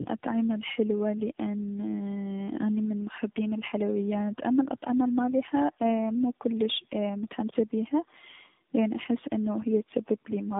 الأطعمة الحلوة لأن اني من محبين الحلويات اما الأطعمة المالحة مو كلش متحمسة بيها لأن احس انو هي تسببلي مرض